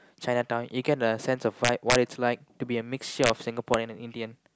Chinatown you get a sense of vibe what it's like to be a mixture of Singapore and Indian